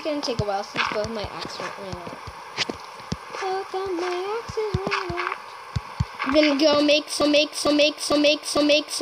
gonna take a while since both my axes ran out. Both of my axes ran out. I'm gonna go make some